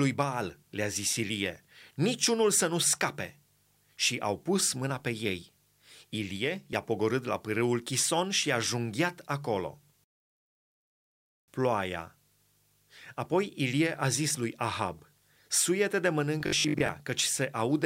lui Baal, le-a zis Ilie, niciunul să nu scape. Și au pus mâna pe ei. Ilie i-a pogorât la pârâul Chison și a junghiat acolo. Ploaia. Apoi Ilie a zis lui Ahab, Suiete de mănâncă și bea, căci se aude